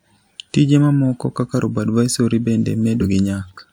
Tije mamoko, kaka robo-advisory, bende medo gi nyak.